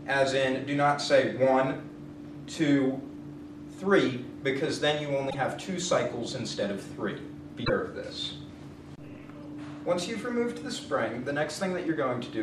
as in do not say one, two, three, because then you only have two cycles instead of three. Be aware of this. Once you've removed the spring, the next thing that you're going to do